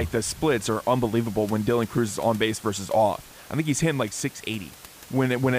Mike, the splits are unbelievable when Dylan Crews is on base versus off. I think he's hitting like 680 when it, when